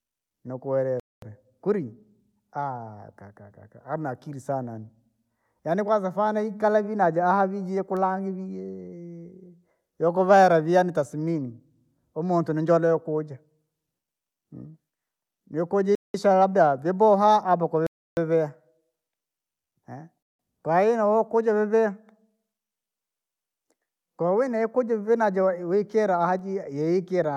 nukuelela kuri ana akili sana, yaani kwanza faa nainikara lakini aja ahavijie kulangivijie! Yokovala vianita tasmini, uhu muntu nijoole yookuja, nikuja isee labda vyaboha au baku vyaviakoo, kwahiyo waohuja vyavia. Kowine ikuja ivijoivi naja wikire aha jeiya yoyo yiikire